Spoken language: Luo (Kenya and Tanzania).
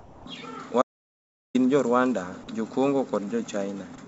Wayudo gin jo Rwanda, jo Kongo kod jo China''.